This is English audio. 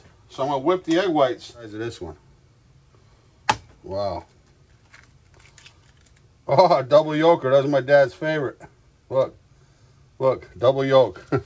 So I'm gonna whip the egg whites. Size of this one. Wow. Oh, double yolker. That's my dad's favorite. Look. Look. Double yolk.